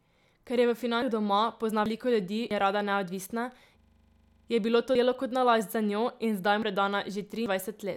Ker je v financah doma, pozna veliko ljudi je rada neodvisna, je bilo to delo kot nalašč zanjo, in zdaj predana že triindvajset